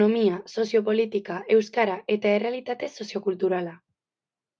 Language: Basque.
sozio-politika, euskara eta errealitate sozio-kulturala.